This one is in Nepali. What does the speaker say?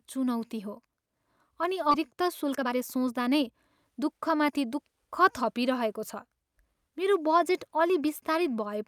चुनौती हो, अनि अतिरिक्त शुल्कबारे सोच्दा नै दुःखमाथि दुःख थपिइरहेको छ। मेरो बजेट अलि बिस्तारित भए